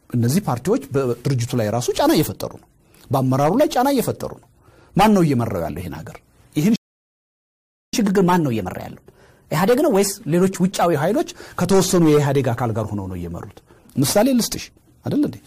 እነዚህ ፓርቲዎች በድርጅቱ ላይ ራሱ ጫና እየፈጠሩ ነው። በአመራሩ ላይ ጫና እየፈጠሩ ነው። ማን ነው እየመራው ያለው ይህን ሀገር? ይህን ሽግግር ማን ነው እየመራ ያለው? ኢህአዴግ ነው ወይስ ሌሎች ውጫዊ ኃይሎች ከተወሰኑ የኢህአዴግ አካል ጋር ሆነው ነው እየመሩት? ምሳሌ ልስጥሽ አይደል እንዴ?